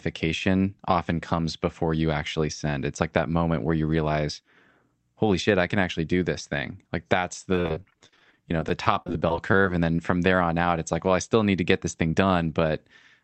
gratification often comes before you actually send. It's like that moment where you realize, holy shit, I can actually do this thing. Like that's the you know the top of the bell curve and then from there on out it's like well i still need to get this thing done but